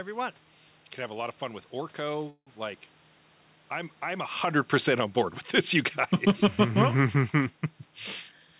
you want. Can have a lot of fun with Orco. Like I'm I'm a hundred percent on board with this, you guys. well,